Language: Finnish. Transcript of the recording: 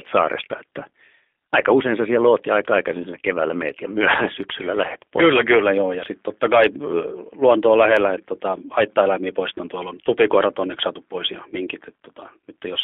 saaresta, että aika usein sä siellä oot ja aika aikaisin sinä keväällä meet ja myöhään syksyllä lähet pois. Kyllä, kyllä joo. Ja sitten totta kai luonto on lähellä, että tota, haittaeläimiä poistan tuolla on. Supikoirat onneksi saatu pois ja minkit, että tota, nyt ei ole